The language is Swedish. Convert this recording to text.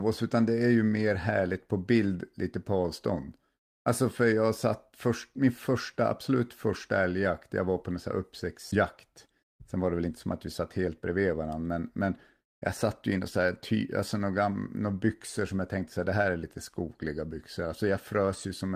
av oss, utan det är ju mer härligt på bild, lite på avstånd. Alltså för jag satt först, min första, absolut första älgjakt, jag var på en sån här uppsiktsjakt. Sen var det väl inte som att vi satt helt bredvid varandra, men, men jag satt ju in och så här, ty, alltså några, gam, några byxor som jag tänkte så här, det här är lite skogliga byxor. Alltså jag frös ju som